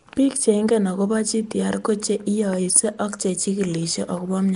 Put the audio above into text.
Piik che ingine akopo GTR ko che inyaise ak che chig�lishe akopo